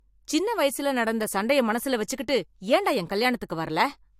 சின்ன வயசுல நடந்த சண்டைய மனசுல வச்சுக்கிட்டு ஏண்டா என் கல்யாணத்துக்கு வரல